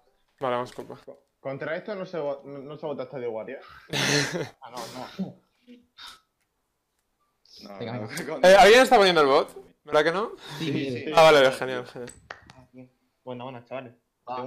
vamos Cupa. Contra esto no se, no, se vota hasta de guardia ah, no, no. No, no, eh, ¿Alguien está poniendo el bot? ¿Verdad que no? Sí, sí, sí. Ah, vale, genial, genial. Ah, bueno, bueno, chavales. Ah,